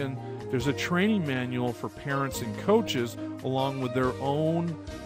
there's a training manual for parents and coaches along with their own